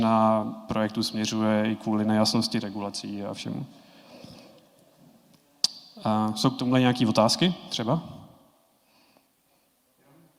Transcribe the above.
většina projektů směřuje i kvůli nejasnosti regulací a všemu. A jsou k tomu nějaké otázky třeba?